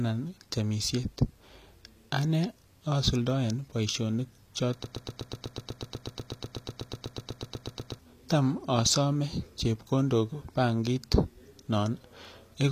anan temisiet anen asuldaen boishonik choton tam asome chepkondok bankit non